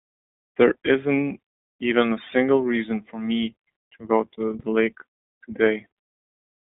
There isn't even a single reason for me to go to the lake today.